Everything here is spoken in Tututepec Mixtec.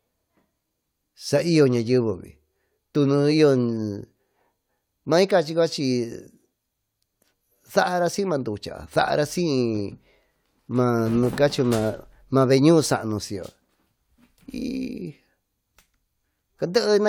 saa y yo ñayeve tunu y yo maicachy saara siy maa ducha yucua saasiy maa beeñuu saanu siyo yi candee